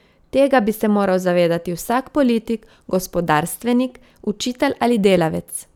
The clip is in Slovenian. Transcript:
Tega bi se moral zavedati vsak politik, gospodarstvenik, učitelj ali delavec.